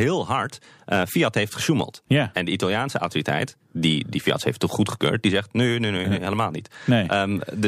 heel hard... Eh, Fiat heeft gesjoemeld. Ja. En de Italiaanse autoriteit, die, die Fiat heeft toch goedgekeurd... die zegt nee, nee, nee, helemaal niet. Nee. Ehm, dus